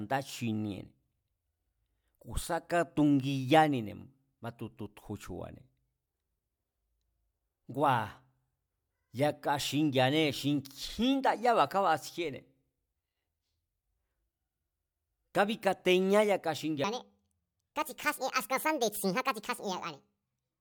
nda chiniene̱, ku̱ sá katugiyanine̱, batu tutju chu̱ba̱ne̱, ngua̱ yaka xingi̱a̱áne xi nkjín ndayába̱ kabatsjíéne̱, kabíkateñá yaka xingi̱a̱ane, kátsikjásien, askan sá nde̱tsi̱a̱án katsikjasie yakane̱,